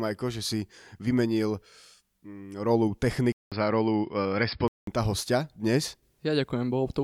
Majko, že si vymenil mm, rolu technika za rolu e, respondenta hostia dnes. Ja ďakujem, bolo to